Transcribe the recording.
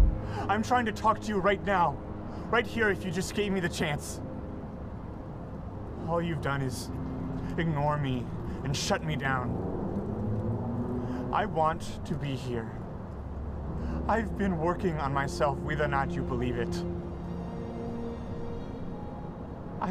I'm trying to talk to you right now. Right here if you just gave me the chance. All you've done is ignore me and shut me down. I want to be here. I've been working on myself, whether or not you believe it. I